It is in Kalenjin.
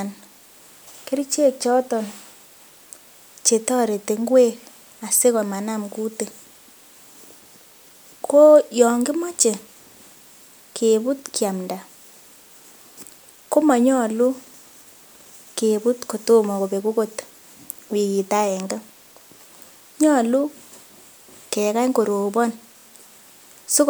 kerichek chotok chetoreti ngwek asi komanam kutik kooyon komoche kebut kiamnda komonyolu kebut kotomo kobek akot wikit akenge nyolu kekany korobon